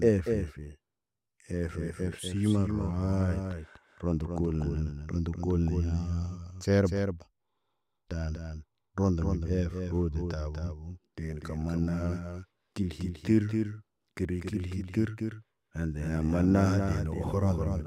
eefe. Eefe, ef sii marawaayit. Pəromdə kuunənən, pəromdə kul ne yaa cerba. Taan, doom nde me be ef, rode taabuu. Dee na kaman naa, tiki tir, kirikili hi tir. Hande zeyamanna hadena ohoroŋg